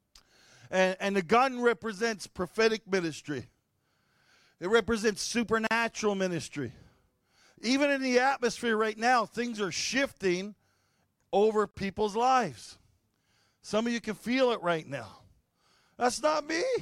And, and the gun represents prophetic ministry, it represents supernatural ministry. Even in the atmosphere right now, things are shifting over people's lives. Some of you can feel it right now. That's not me.